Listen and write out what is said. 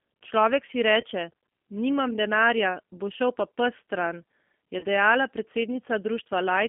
Človek si reče: 'nimam denarja, bo šel pa pes stran'," je dejala predsednica društva